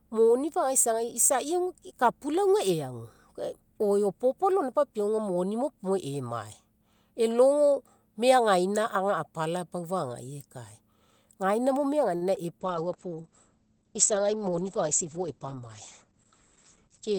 moni faga isagai, isai ekapula uga eagu eopopo alogaina papiauga moni mo puogai emae. Elogo meagaina aga apala pau fagagai ekaega, gaina mo meagainai epaua puo isagai moni fagaisai ifo epamaea.